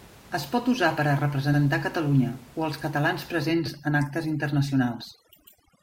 Es pot usar per a representar Catalunya, o els catalans presents en actes internacionals.